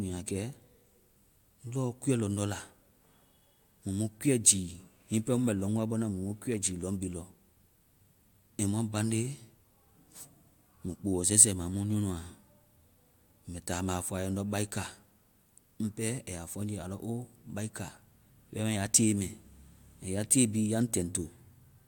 mu ya kɛ lɔ kuuɛ lɔŋdɔ la. Mui mu kuuɛ gii. Hiŋi pɛ mu bɛ lɔŋ wa bɔna, muii mu kúuɛ gii lɔŋ bhii lɔ. And mua bande, mui kpowɔ zɔzɔ ma mu nyɔnu a. Mɛ ta mɛ a fɔ a ye ndo, baika. Ŋpɛɛ, a ya fɔ ŋje, alɔ o, baika. Bɛma ya te mɛ. And ya te bi, ya ŋ tɛŋto.